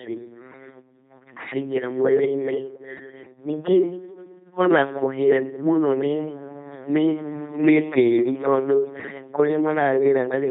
i cia ingĩra mwĩrĩ-inĩ. Ningĩ ona kũhĩa mũno nĩ tĩri tondũ kũrĩa maragera ta